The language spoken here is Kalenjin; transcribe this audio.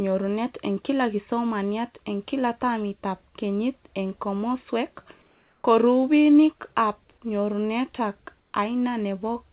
ngorunet eng kila kisomaniat eng kila tamitab kenyit eng komoswek, kurubinik ab nyorunet, ak aina